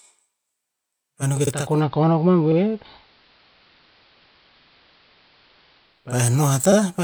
pa no ko takon akoan na buer, pahe noh a tah,